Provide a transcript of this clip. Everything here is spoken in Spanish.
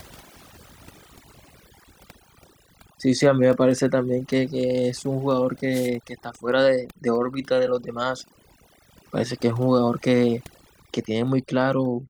Sí, sí, a mí me parece también que, que es un jugador que, que está fuera de, de órbita de los demás. Parece que es un jugador que, que tiene muy claro